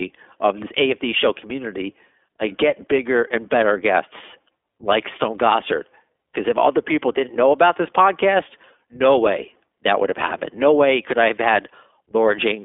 of this AFD show community, uh, get bigger and better guests like Stone Gossard. Because if other people didn't know about this podcast, no way that would have happened. No way could I have had Laura Jane